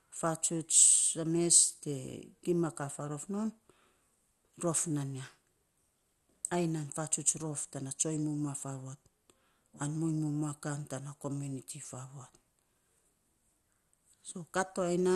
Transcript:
fatsuts a mes te gima kaa faarof non, rof nan ya, ai nan fatsuts rof tana tsoiny mumua faavot an muiny mumua kan tana kominiti favot. So kat ainy nan